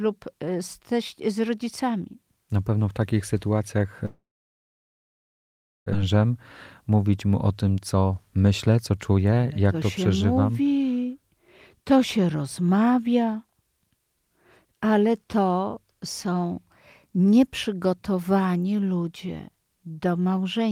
ślub y, z, te, z rodzicami. Na pewno w takich sytuacjach mężem, mówić mu o tym, co myślę, co czuję, jak to, to przeżywam. Mówi, to się rozmawia, ale to są nieprzygotowani ludzie do małżeństwa.